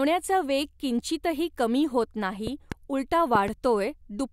धावण्याचा वेग किंचितही कमी होत नाही उलटा वाढतोय